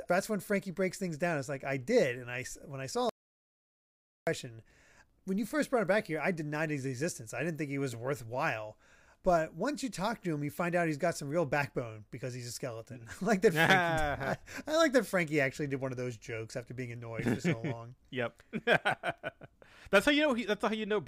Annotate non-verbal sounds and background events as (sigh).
that's when Franky breaks things down. It's like I did, and I when I saw question. When you first brought him back here, I denied his existence. I didn't think he was worthwhile. But once you talk to him, you find out he's got some real backbone because he's a skeleton. (laughs) I like that. Franky, I, (laughs) (laughs) I, like that Franky actually did one of those jokes after being annoyed for so long. yep. that's how you know. He, that's how you know